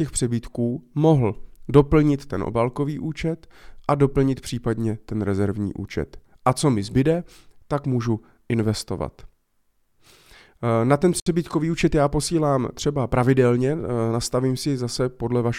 těch přebytků mohl doplnit ten obalkový účet a doplnit případně ten rezervní účet. A co mi zbyde, tak můžu investovat. Eh, na ten přebytkový účet já posílám třeba pravidelně, eh, nastavím si zase podle vašeho